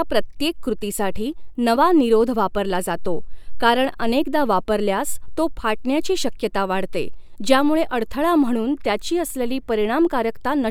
प्रत्येक कृतीसाठी नवा निरोध वापरला जातो, कारण अनेकदा वापरल्यास तो फाटण्याची शक्यता वाढते, ज्यामुळे अडथळा म्हणून त्याची असलेली परिणामकारकता